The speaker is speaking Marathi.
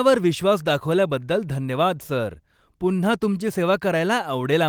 विश्वास दाखवल्याबद्दल धन्यवाद, सर. पुन्हा तुमची सेवा करायला आवडेल